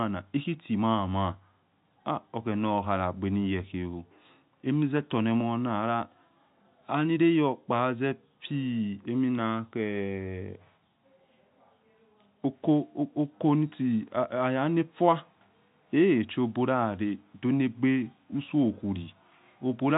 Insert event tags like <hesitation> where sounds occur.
mahna lukhi tsi mahmah oghena khalagbe ni iyekhei oh emize tonemona khala anileyokpaze fii eminakhe <hesitation> oko oko notsi ayana fua ekheshobolare donagbe usokwili